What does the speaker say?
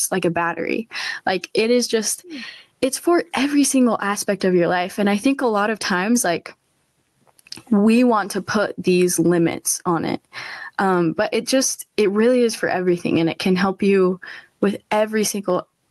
like a battery. Like it is just, it's for every single aspect of your life. And I think a lot of times, like, we want to put these limits on it. Um, but it just, it really is for everything and it can help you with every single